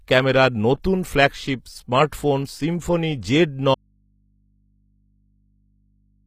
ক্যামেরার নতুন flagship smartphone Symphony Z নয়